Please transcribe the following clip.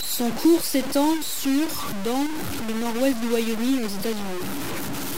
Son cours s'étend sur dans le nord-ouest du Wyoming aux États-Unis.